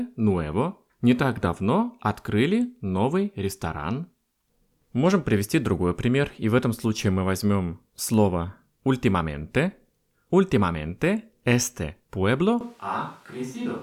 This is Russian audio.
nuevo не так давно открыли новый ресторан. Можем привести другой пример, и в этом случае мы возьмем слово «ultimamente». «Ultimamente este pueblo ha crecido».